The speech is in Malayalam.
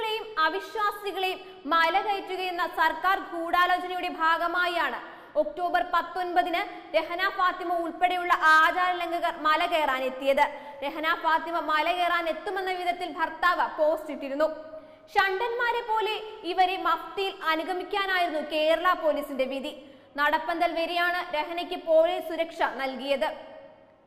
അവിശ്വാസികളെയും മല കയറ്റുകയെന്ന സർക്കാർ ഗൂഢാലോചനയുടെ ഭാഗമായാണ് ഒക്ടോബർ പത്തൊൻപതിന് രഹന ഫാത്തിമ ഉൾപ്പെടെയുള്ള ലംഘകർ മല കയറാൻ എത്തിയത് രഹന ഫാത്തിമ മല കയറാൻ എത്തുമെന്ന വിധത്തിൽ ഭർത്താവ് പോസ്റ്റ് ഇട്ടിരുന്നു ഷണ്ടന്മാരെ പോലെ ഇവരെ മഫ്തിയിൽ അനുഗമിക്കാനായിരുന്നു കേരള പോലീസിന്റെ വിധി നടപ്പന്തൽ വരെയാണ് രഹനയ്ക്ക് പോലീസ് സുരക്ഷ നൽകിയത്